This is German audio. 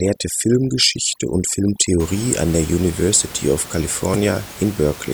lehrte Filmgeschichte und Filmtheorie an der University of California in Berkeley.